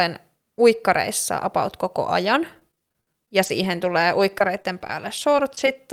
olen uikkareissa apaut koko ajan. Ja siihen tulee uikkareiden päälle shortsit